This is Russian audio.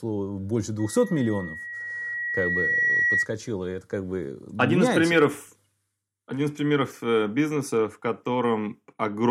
ушло больше 200 миллионов как бы э, подскочило, и это как бы Один меняется. из примеров один из примеров э, бизнеса, в котором